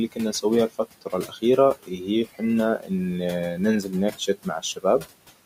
اللي كنا نسويها الفتره الأخيرة اللي هي حنا ننزل نكشت مع الشباب